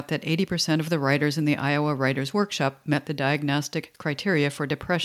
that 80% of the writers in the Iowa Writers' Workshop met the diagnostic criteria for depression.